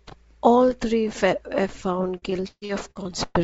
All three were found guilty of conspiracy